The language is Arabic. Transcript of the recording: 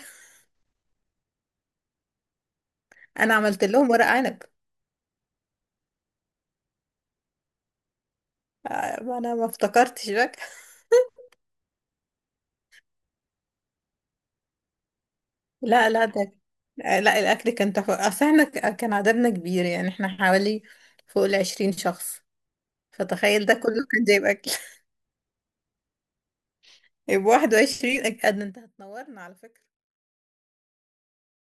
أنا عملت لهم ورق عنب آه، ما أنا ما افتكرتش بقى لا لا ده آه، لا الأكل كان تحفة أصل احنا ك- كان عددنا كبير يعني احنا حوالي فوق العشرين شخص فتخيل ده كله كان جايب أكل يبقى واحد وعشرين أكيد أنت هتنورنا على فكرة